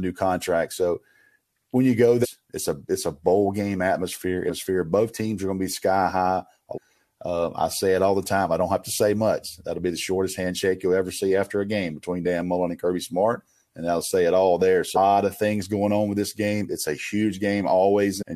new contract. So when you go It's a it's a bowl game atmosphere. It's atmosphere. Both teams are going to be sky high. A Uh, I say it all the time. I don't have to say much. That'll be the shortest handshake you'll ever see after a game between Dan Mullen and Kirby Smart, and i will say it all there. So lot of things going on with this game. It's a huge game, always and